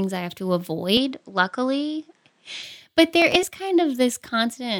I have to avoid, luckily. But there is kind of this constant